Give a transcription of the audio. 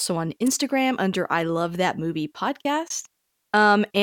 on Instagram under I Love That Movie Podcast. Um,